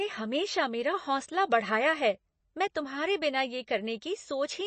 हमेशा मेरा हौंसला बढ़ाया है! मैं तुम्हारे बिना ये करने की सोच ही